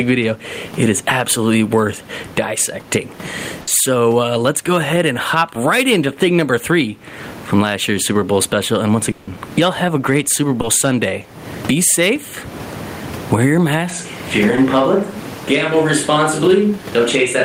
video, it is absolutely worth dissecting. So uh, let's go ahead and hop right into thing number three from last year's Super Bowl special. And once again, y'all have a great Super Bowl Sunday. Be safe, wear your mask if you're in public, Gamble responsibly. Don't chase that halftime